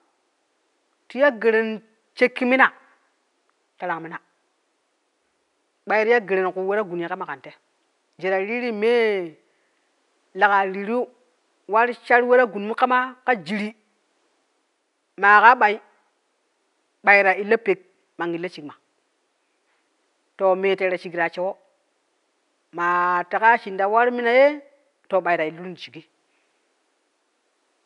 tiya geren shekki mina, tarang mina, ɓai ti ya geren we ta gun ye karya kan te, yeta riru mee lega riru warsha we ta gunmu kama ka jiri maa ka ɓai, ɓai ta illo pek man illo shilam to mee teere shigi taya shewo maa tega ya shin ta war mina yo to ɓai ta illani ti shigi